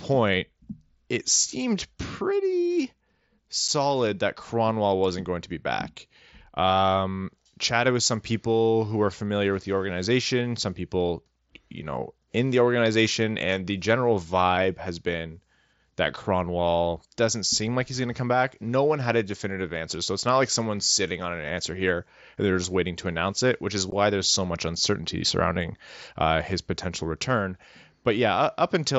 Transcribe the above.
point, it seemed pretty solid that Kronwall wasn't going to be back. Um, chatted with some people who are familiar with the organization, some people, you know, in the organization, and the general vibe has been that Kronwall doesn't seem like he's going to come back. No one had a definitive answer. So it's not like someone's sitting on an answer here. They're just waiting to announce it, which is why there's so much uncertainty surrounding uh, his potential return. But yeah, up until